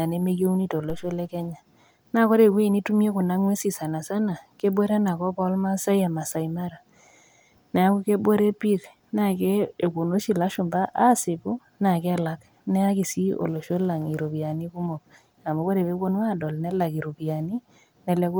nemeyeuni tolosho le Kenya naa ore ewueji nitumie Kuna ng'uesi sana sana naa kebore ena kop olmaasai e maasai mara, neaku kebore pii naeku kewuonu oshi ilashumba aasipu naa kelak, naa keaki sii olosho lang' iropiani kumok amu Kore pee ewuonu aadol nelak iropiani neleku